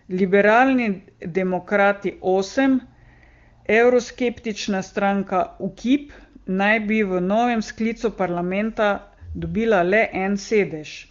Liberalni demokrati osem, evroskeptična stranka Ukip naj bi v novem sklicu parlamenta dobila le en sedež.